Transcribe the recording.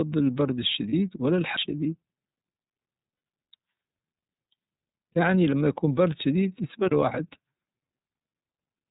أفضل البرد الشديد ولا الحر الشديد. يعني لما يكون برد شديد، يتمنى الواحد